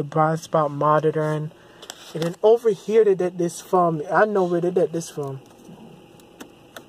blind spot monitoring. And then over here they did this from. I know where they did this from.